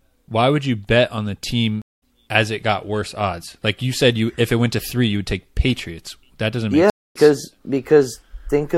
Why would you bet on the team as it got worse odds? Like you said, you if it went to three, you would take Patriots. That doesn't make yeah, because because think